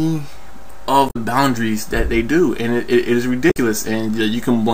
of boundaries that they do, and it, it is ridiculous. And uh, you can